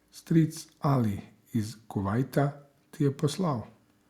Stric Ali iz Kuvajta ti je poslal?